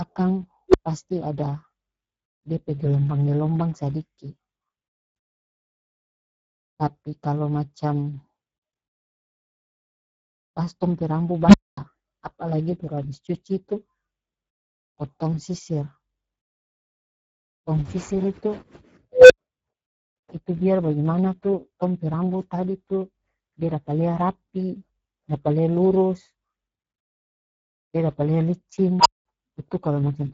akang pasti ada dia pe gelombang gelombang sadiki tapi kalo macam pas tong pe rambu basah apalagi baru abis cuci itu kong tong sisir tong sisir itu itu biar bagimana tu tong pe rambu tadi tu dia dapa lia rapih dapa lia lurus dia dapa lia licin itu kalo macam